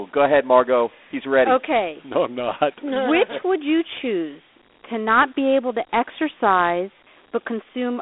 Go ahead, Margot. He's ready. Okay. No, I'm not. Which would you choose to not be able to exercise but consume